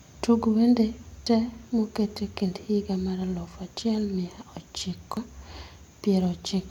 tug wende te moket e kind higa mar aluf achiel mia ochikopier ochiko